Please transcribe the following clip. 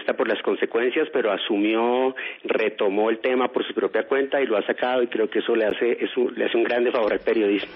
por las consecuencias, pero asumió, retomó el tema por su propia cuenta y lo ha sacado y creo que eso le hace, le hace un grande favor al periodismo.